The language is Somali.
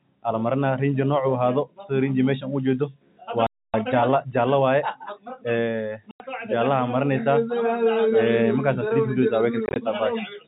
ama caanaha,